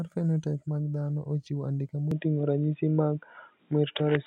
phenotype mag dhano ochiwo andika moting`o ranyisi mag Muir Torre syndrome.